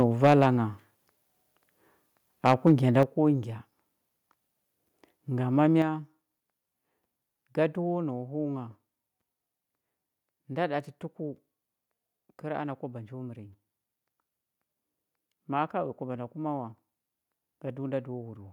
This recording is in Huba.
nau vala ngha aku ngya da ko ngya ngama mya gaduwo nau həu ngha nda ɗatə tuku kəl ana kwaba njo mər nyi ma a ka uya kwaba nda kuma gadu nda do wur wa